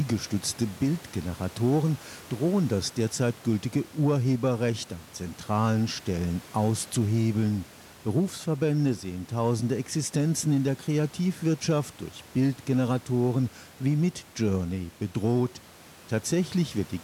KI-gestützte Bildgeneratoren drohen das derzeit gültige Urheberrecht an zentralen Stellen auszuhebeln. Berufsverbände sehen tausende Existenzen in der Kreativwirtschaft durch Bildgeneratoren wie Midjourney bedroht. Tatsächlich wird die